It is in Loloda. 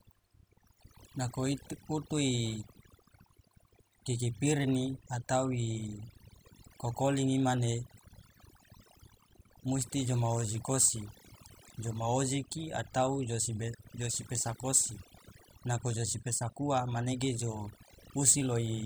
nako uti ikikipirini atau i kokolingi mane musti joma ojikosi joma ojiki atau josi pesakosi nako josi pesakuwa manege jo usi lo